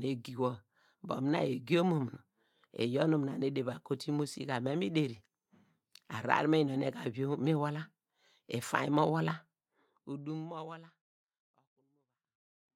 egi wor dor mina egi yor omo mu nu. Iyor nu eda kotu imosi mina dor me mi deri a hrar nu eyinone te aviom mi nol la, udum mo wol la, okunu mu va